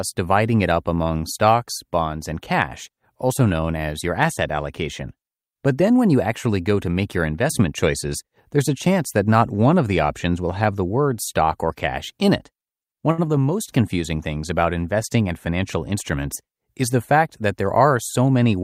dividing it up among stocks, bonds, and cash, also known as your asset allocation. But then when you actually go to make your investment choices, there's a chance that not one of the options will have the word stock or cash in it. One of the most confusing things about investing and financial instruments is the fact that there are so many